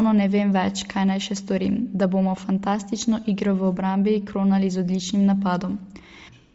ne vem več, kaj naj še storim, da bomo fantastično igro v obrambi kronali z odličnim napadom.